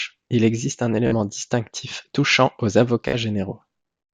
il existe un élément distinctif touchant aux avocats généraux.